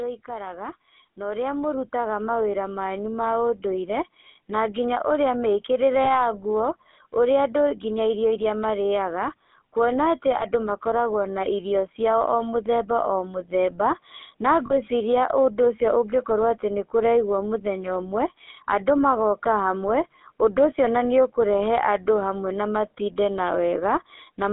rũikaraga, na ũrĩa mũrutaga mawĩra manyu ma ũndũire, na nginya ũrĩa mĩkĩrĩre ya nguo. ũrĩa andũ nginya irio iria marĩaga, kuona atĩ andũ makoragwo na irio ciao, o mũthemba o mũthemba, na ngwĩciria ũndũ ũcio ũngĩkorwo atĩ nĩkũraigwo mũthenya ũmwe, andũ magoka hamwe, ũndũ ũcio ona nĩũkũrehe andũ hamwe na matinde na wega, na